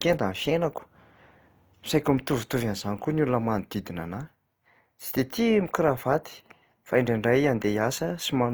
voakenda ny fiainako. Saiky mitovitovy an'zany avokoa ny olona manodidina anahy, tsy de tia mikravaty fa indrandray andeha hiasa sy